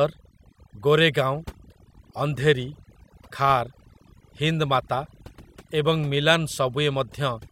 ଗୋରେଗାଓଁ, ଅନ୍ଧେରି, ଖାର୍, ହିନ୍ଦ୍ ମାତା ଏବଂ ମିଲାନ୍ ସବ୍‌ଓ୍ୱେ ମଧ୍ୟ